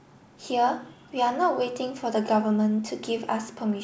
here we are not waiting for the government to give us permission